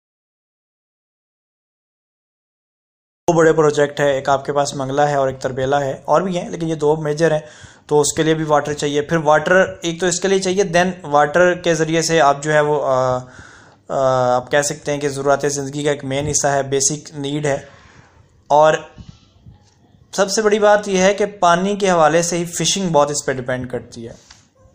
hydro दो बड़े project है एक आपके पास मंगला है और एक तरबेला है और भी हैं लेकिन ये दो मेजर हैं तो उसके लिए भी वाटर चाहिए फिर वाटर एक तो इसके लिए चाहिए देन वाटर के ज़रिए से आप जो है वो आ, आ, आप कह सकते हैं कि ज़रूरत ज़िंदगी का एक मेन हिस्सा है बेसिक नीड है और सबसे बड़ी बात यह है कि पानी के हवाले से ही फ़िशिंग बहुत इस पर डिपेंड करती है